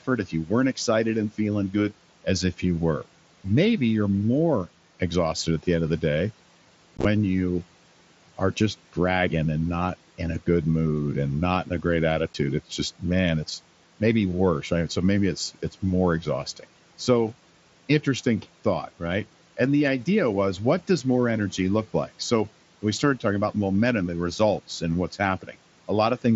effort, if you weren't excited and feeling good as if you were. Maybe you're more exhausted at the end of the day when you are just dragging and not in a good mood and not in a great attitude. It's just, man, it's maybe worse, right? So maybe it's it's more exhausting. So interesting thought, right? And the idea was what does more energy look like? So we started talking about momentum and results and what's happening a lot of things